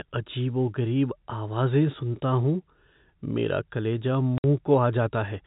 अजीबो गरीब आवाज़ें सुनता हूँ, मेरा कलेजा मुँह को आ जाता है।